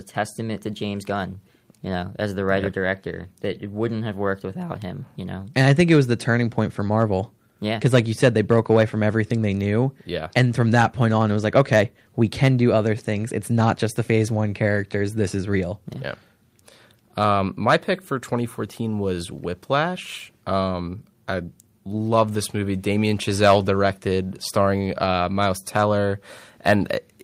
a testament to James Gunn, you know, as the writer director, that it wouldn't have worked without him, you know. And I think it was the turning point for Marvel. Yeah. Because, like you said, they broke away from everything they knew. Yeah. And from that point on, it was like, okay, we can do other things. It's not just the phase one characters. This is real. Yeah. yeah. Um, my pick for 2014 was Whiplash. Um, I love this movie. Damien Chazelle directed, starring uh, Miles Teller, and